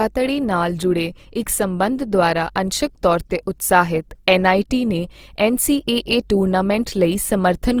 ਧੋਖਾਧੜੀ ਨਾਲ ਜੁੜੇ ਇੱਕ ਸਬੰਧ ਦੁਆਰਾ ਅੰਸ਼ਕ ਤੌਰ ਤੇ ਉਤਸ਼ਾਹਿਤ, ਐੱਨਆਈਟੀ ਨੇ ਐੱਨਸੀਏਏ ਟੂਰਨਾਮੈਂਟ ਲਈ ਸਮਰਥਨ